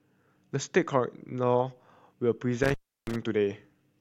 the state coroner will present today